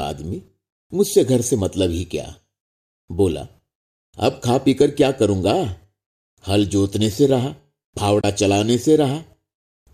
आदमी मुझसे घर से मतलब ही क्या बोला अब खा पी कर क्या करूंगा हल जोतने से रहा फावड़ा चलाने से रहा